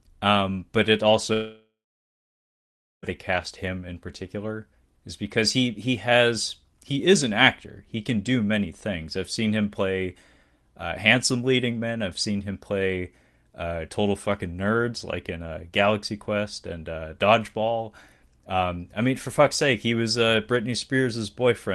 um, but it also they cast him in particular is because he he has he is an actor. He can do many things. I've seen him play uh, handsome leading men. I've seen him play uh, total fucking nerds like in uh, Galaxy Quest and uh, Dodgeball. Um, I mean, for fuck's sake, he was uh, Britney Spears' boyfriend